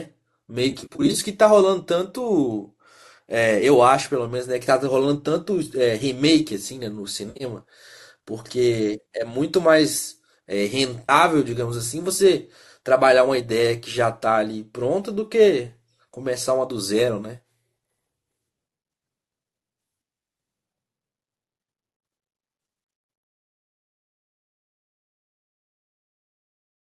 Meio que por isso que tá rolando tanto É, eu acho, pelo menos, né, que tá rolando tanto é, remake, assim, né, no cinema, porque é muito mais é, rentável, digamos assim, você trabalhar uma ideia que já tá ali pronta do que começar uma do zero, né?